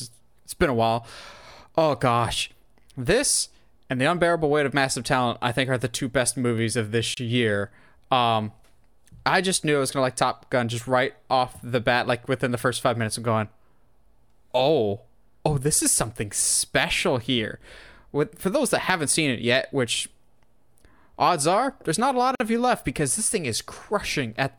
is it's been a while. Oh gosh, this and the unbearable weight of massive talent I think are the two best movies of this year. Um, I just knew I was going to like Top Gun just right off the bat, like within the first five minutes. of going, oh, oh, this is something special here. With, for those that haven't seen it yet, which odds are there's not a lot of you left because this thing is crushing at